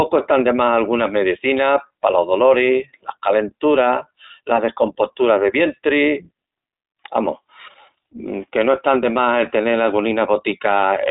están de más algunas medecinas palos doloris, las calenturas, las descomposturas de vientri… No, no están de más tenel alguninas boticas